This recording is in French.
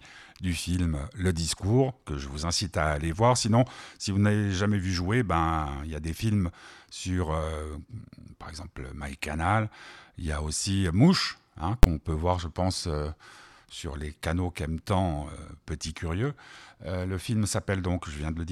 du film Le Discours, que je vous incite à aller voir. Sinon, si vous n'avez jamais vu jouer, ben, il y a des films sur, euh, par exemple, My Canal. Il y a aussi Mouche, hein, qu'on peut voir, je pense, euh, sur les canaux qu'aime tant euh, Petit Curieux. le film s'appelle donc, je viens de le